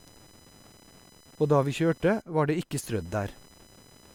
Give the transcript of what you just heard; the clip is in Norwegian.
Og da vi kjørte, var det ikke strødd der.